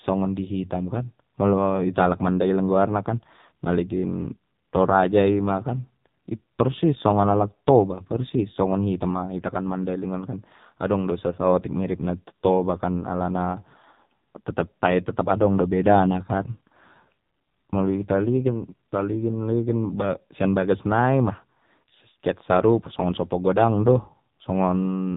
songon di hita kan molo ita alak mandailing goarna kan maligin toraja i ma kan i porsis songon alak toba persis songon hita hitakan mandailing on kan adong do sasaotik miripna tu tobakan alana tetap tae tetap adong do bedana kan molo ita ligin ta ligin-ligin ba sian bagas nai ma get sarupo songon sopo godang do songon